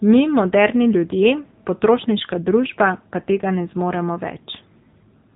Mi, moderni ljudje, potrošniška družba, pa tega ne zmoremo več.